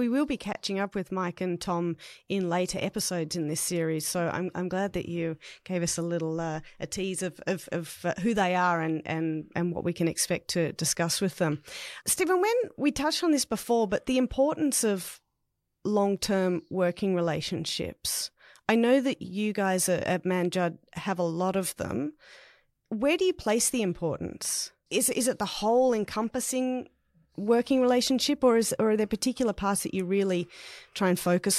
will be catching up with Mike and Tom in later episodes in this series. So I'm, I'm glad that you gave us a little uh, a tease of, of, of uh, who they are and, and, and what we can expect to discuss with them. Stephen, when we touched on this before, but the importance of long term working relationships. I know that you guys at Mann have a lot of them. Where do you place the importance? Is, is it the whole encompassing working relationship, or, is, or are there particular parts that you really try and focus